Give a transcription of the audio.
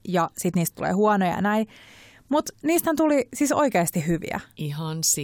ja sitten niistä tulee huonoja ja näin. Mutta niistä tuli siis oikeasti hyviä. Ihan